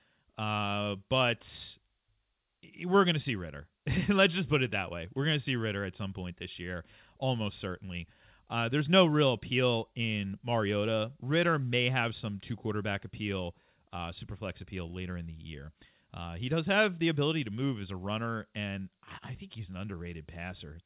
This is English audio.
uh, but we're going to see Ridder. Let's just put it that way. We're going to see Ridder at some point this year, almost certainly. Uh, there's no real appeal in Mariota. Ridder may have some two quarterback appeal uh, Superflex appeal later in the year. Uh, he does have the ability to move as a runner, and I think he's an underrated passer,